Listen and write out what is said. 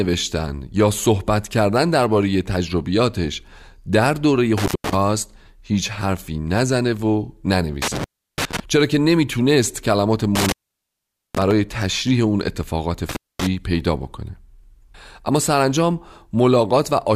نوشتن یا صحبت کردن درباره تجربیاتش در دوره هولوکاست هیچ حرفی نزنه و ننویسه چرا که نمیتونست کلمات برای تشریح اون اتفاقات فجی پیدا بکنه اما سرانجام ملاقات و